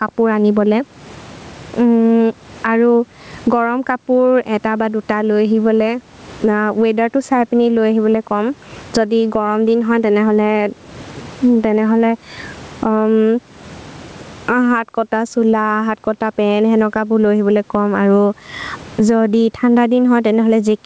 कपुर् अनि बोले। अरु गरम् कपुर् एत ब दुत लोहि बोले। वेदर् तु सर्पिनि लोहि बोले कम्। जोदि गरम् दिन् हौ देने हले हर्कोत सुल, हर्कोत पेन्, हेनो कपुर् लोहि बोले कम्। जोदि थन्द दिन् हौ देने हले